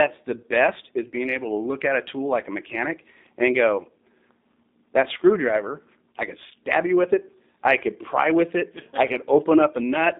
that's the best is being able to look at a tool like a mechanic and go, that screwdriver, I could stab you with it. I could pry with it. I could open up a nut.